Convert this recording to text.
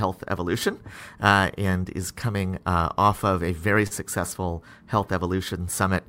Health Evolution uh, and is coming uh, off of a very successful Health Evolution Summit